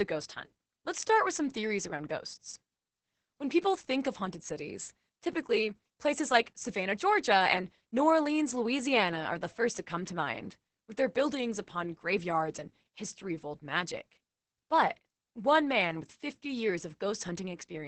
the ghost hunt, let's start with some theories around ghosts. When people think of haunted cities, typically places like Savannah, Georgia and New Orleans, Louisiana are the first to come to mind, with their buildings upon graveyards and history of old magic. But one man with 50 years of ghost hunting experience